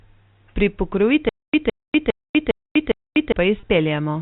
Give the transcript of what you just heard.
Pri pokrovitelju skupaj izpeljemo.